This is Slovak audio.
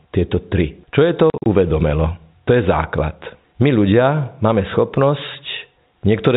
Tieto tri. Čo je to uvedomelo? To je základ. My ľudia máme schopnosť niektoré